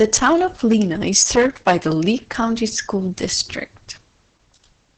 The Town of Lena is served by the Leake County School District.